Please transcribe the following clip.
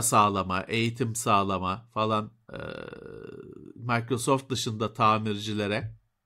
sağlama, eğitim sağlama falan e, Microsoft dışında tamircilere